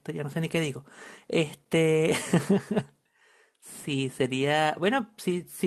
estoy, ya no sé ni qué digo. Este, sí, sería, bueno, si, si